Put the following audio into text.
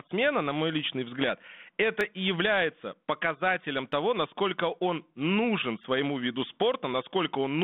спортсмена, на мой личный взгляд, это и является показателем того, насколько он нужен своему виду спорта, насколько он